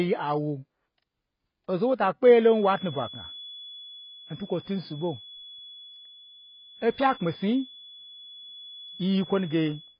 yi awo, oza n wo ta kpeye lon wa tnubwa kna, n twukwo twu n su ɓo. Opya kpmisniyi, yi yii kwo nu ge